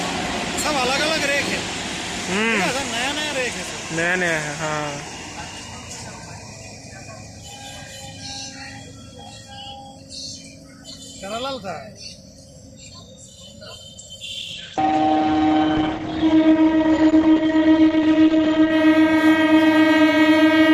सब अलग अलग हम्म। रेख है हम्म नया नया रेख है नया नया है हाँ चला